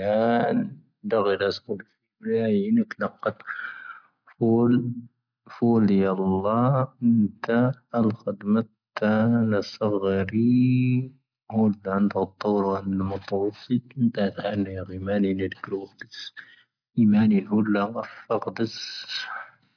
ⵏⴰⵏ, ⴷⴰⴳⵀⴻⵍⴰ ⵙⴳⵓⵍ ⵏⵢⴻ ⵏⵉⴽⵍⴰⵇⴰⵜ ⴼoⵓⵍ. ⴼoⵓⵍ ⵢⴰⵔⴰ ⴰⵏⵜⴰ, ⴰⵍⵅⴰⴷⵎⴰⵜⴰ, ⵏⴰⵙⴰⵀⴰⵔⵔⵉ, ⵎoⵓⵍ ⵏⴰⵏ, ⴷⵀⴰⴰⵜ ⵜⴰⵡⵔⴰⵏ ⵎⴰⵜⴰⵡⵉⴼⵉⵜ, ⵏⵜⴰⵀⴰⵏⴻ ⵉ ⵎⴰⵏⵉⵏ ⴻⴷⴳⵍⵓ. ⵉ ⵎⴰⵏⵉⵏ ⵀoⵓⵍ ⵏⴰⵏ, ⴰⴼⴼⴰⴽⴰⴷⵉⵙ,